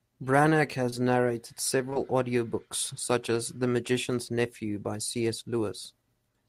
Branagh has narrated several audiobooks, such as "The Magician's Nephew" by C. S. Lewis.